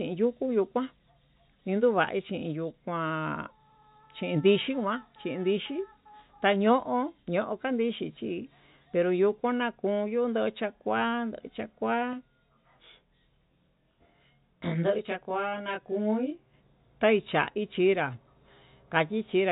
yukuu nuu kuan chindovaí chi yuu kuan chindixhi ma'a chin ndixhi taño'o ñó kandixhi xhí pero nduku yakuyu ndocha'a, chakuan chakuan andocha kuan nakui taicha ichinrá kayii chinra